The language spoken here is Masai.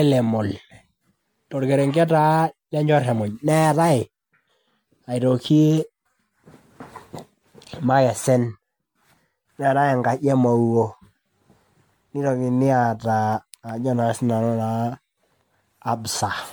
mall torkerenket lenyoremuny neetae aitoki irmokesen neetae enkaji emowuo, nitokini aata kajo na sinanu aa absa